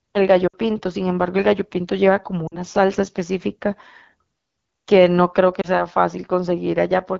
el gallo pinto. Sin embargo, el gallo pinto lleva como salsa específica que no creo que fácil conseguir allá